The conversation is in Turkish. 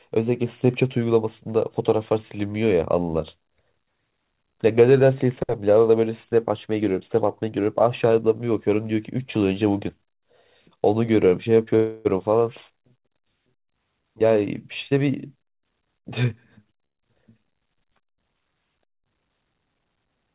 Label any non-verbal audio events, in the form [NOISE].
özellikle Snapchat uygulamasında fotoğraflar silinmiyor ya anılar. Ya galeriden silsem bile arada böyle Snap açmaya giriyorum, Snap atmaya giriyorum. Aşağıda bir bakıyorum diyor ki 3 yıl önce bugün. Onu görüyorum, şey yapıyorum falan. Yani işte bir [LAUGHS]